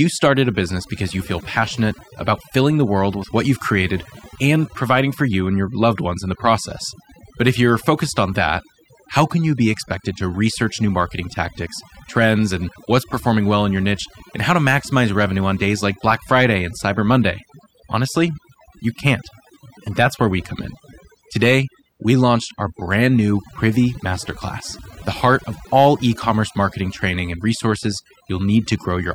You started a business because you feel passionate about filling the world with what you've created and providing for you and your loved ones in the process. But if you're focused on that, how can you be expected to research new marketing tactics, trends, and what's performing well in your niche, and how to maximize revenue on days like Black Friday and Cyber Monday? Honestly, you can't. And that's where we come in. Today, we launched our brand new Privy Masterclass, the heart of all e commerce marketing training and resources you'll need to grow your